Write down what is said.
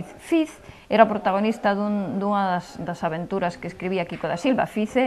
Fiz era protagonista dun, dunha das, das aventuras que escribía Kiko da Silva. Fice